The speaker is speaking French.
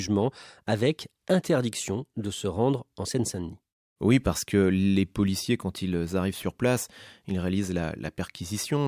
jugement avec interdiction de se rendre en Seine-Saint-Denis. Oui, parce que les policiers, quand ils arrivent sur place, ils réalisent la, perquisition